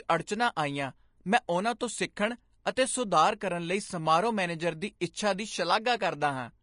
ਅੜਚਣਾਂ ਆਈਆਂ, ਮੈਂ ਉਨ੍ਹਾਂ ਤੋਂ ਸਿੱਖਣ ਅਤੇ ਸੁਧਾਰ ਕਰਨ ਲਈ ਸਮਾਰੋਹ ਮੈਨੇਜਰ ਦੀ ਇੱਛਾ ਦੀ ਸ਼ਲਾਘਾ ਕਰਦਾ ਹਾਂ।